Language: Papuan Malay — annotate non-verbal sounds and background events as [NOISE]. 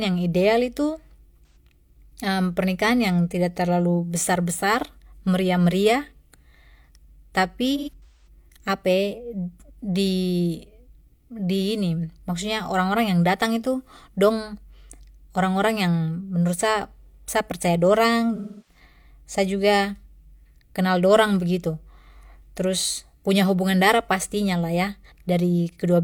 yang idela itu [HESITATION] pernikahan yang tidak terlalu besar besar meriah meriah tapi [HESITATION] di-di ini maksudnya orang orang yang datang itu dong orang orang yang menurut sa sa percaya dorang sa juga kenal dorang begitu terus punya hubungan darah pastinya lah ya dari kedua